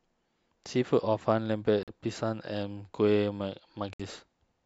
Seafood Hor Fun Lemper Pisang and Kueh man Manggis